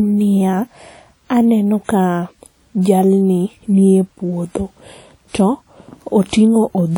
niya, aneno ka jalni nie puodho to oting'o